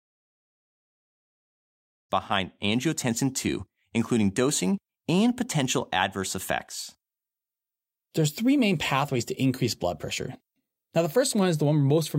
Gottlieb and I are going to look at the current evidence behind angiotensin II, including dosing and potential adverse effects. There's three main pathways to increase blood pressure. Now, the first one is the one we're most